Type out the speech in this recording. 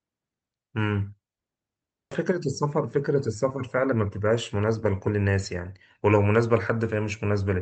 امم فكره السفر فكره السفر فعلا ما بتبقاش مناسبه لكل الناس يعني ولو مناسبة لحد فهي مش مناسبة